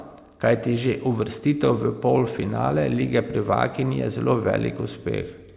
kajti že uvrstitev v polfinale lige prvakinj je zelo velik uspeh.